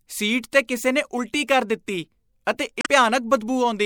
seat 'ਤੇ ਕਿਸੇ ਨੇ ਉਲਟੀ ਕਰ ਦਿੱਤੀ ਅਤੇ ਭਿਆਨਕ ਬਦਬੂ ਆਉਂਦੀ